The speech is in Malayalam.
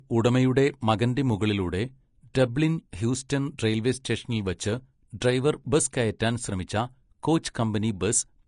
ഉടമയുടെ മകന്റെ മുകളിലൂടെ, ഡബ്ലിൻ ഹ്യൂസ്റ്റൺ റെയിൽവേ സ്റ്റേഷനിൽ വച്ച്, ഡ്രൈവർ ബസ് കയറ്റാൻ ശ്രമിച്ച, കോച് കമ്പനി ബസ്